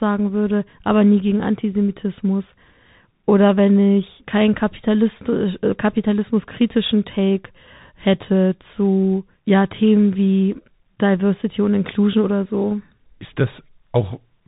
sagen würde, aber nie gegen Antisemitismus. Oder wenn ich keinen äh, kapitalismuskritischen Take hätte zu ja, Themen wie Diversity und Inclusion oder so. Ist das auch